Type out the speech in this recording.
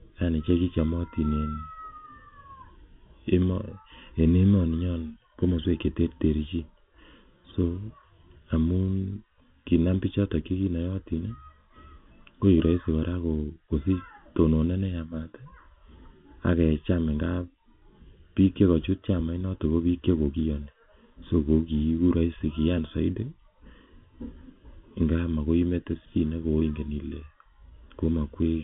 yani chekichomotin en emoni nyon komoswek cheterterchin so amun kinam bichoton kinoyotin ii koik rahisi kosich tononet neyamat ii akecham ngap biik chekochut chamainoto ko biik chekokiyani so kokiiku rahisi kiyani zaidi ngapi makoi imete chii nekoingen ile komokwech